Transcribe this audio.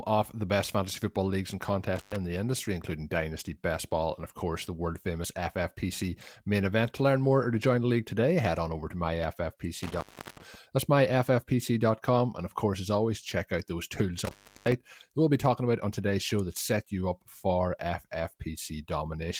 of the best fantasy football leagues and contests in the industry, including Dynasty, Best Ball, and of course, the world famous FFPC main event. To learn more or to join the league today, head on over to myffpc.com. That's myffpc.com. And of course, as always, check out those tools site that we'll be talking about on today's show that set you up for FFPC domination.